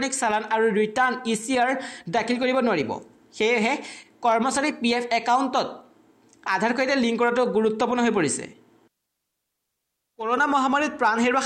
চালান আৰু ৰিটাৰ্ণ ই C R দাখিল কৰিব নোৱাৰিব সেয়েহে কৰ্মচাৰী পি এফ একাউণ্টত আধাৰ সৈতে লিংক কৰাটো গুৰুত্বপূৰ্ণ হৈ পৰিছে কৰোণা মহামাৰীত প্ৰাণ হেৰুৱা